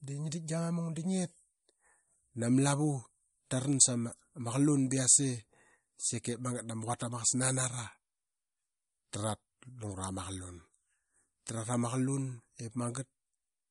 dengi dik da ma mung de ngit nama lavu raran sama qalun ba yase sika. Ip magat dama quata ma qasna nara tarat lungra ma qalun. Tarat ama qalun ip magat